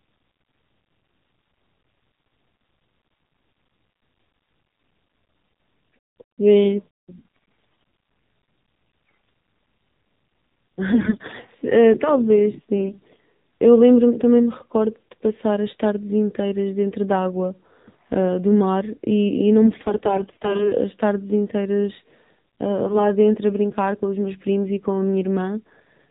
Sim. Se- eh, talvez, sim. Eu lembro-me, também me recordo de passar as tardes inteiras dentro d'água. ah, do mar e, e não me fartar de estar a- as tardes inteiras ah, lá dentro a brincar com os meus primos e com a minha irmã.